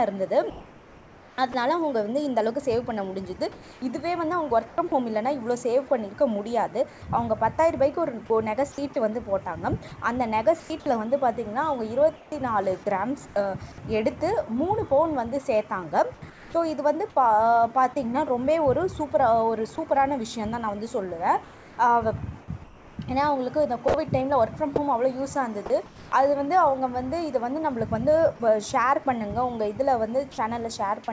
இருந்தது அதனால் அவங்க வந்து இந்த அளவுக்கு சேவ் பண்ண முடிஞ்சுது இதுவே வந்து அவங்க ஒர்க் ஃப்ரம் ஹோம் இல்லைனா இவ்வளோ சேவ் பண்ணியிருக்க முடியாது அவங்க பத்தாயிரம் ரூபாய்க்கு ஒரு நகை சீட்டு வந்து போட்டாங்க அந்த நகை சீட்டில் வந்து பார்த்திங்கன்னா அவங்க இருபத்தி நாலு கிராம்ஸ் எடுத்து மூணு பவுன் வந்து சேர்த்தாங்க ஸோ இது வந்து பா பார்த்திங்கன்னா ரொம்ப ஒரு சூப்பராக ஒரு சூப்பரான விஷயம் தான் நான் வந்து சொல்லுவேன் ஏன்னா அவங்களுக்கு இந்த கோவிட் டைமில் ஒர்க் ஃப்ரம் ஹோம் அவ்வளோ யூஸாக இருந்தது அது வந்து அவங்க வந்து இதை வந்து நம்மளுக்கு வந்து ஷேர் பண்ணுங்கள் உங்கள் இதில் வந்து சேனலில் ஷேர்